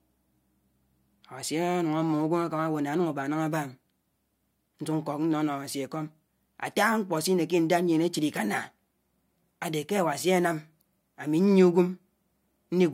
Awasi anuñg amum unwem ahámá awo ana anuñg aba nañga aba ̃ nsuk nọnọ Awasi ekọm. Ataa ñkpọ sineki idad nyien echid ikana, ade ke Awasi anam ami ñyie uñwem nigwọ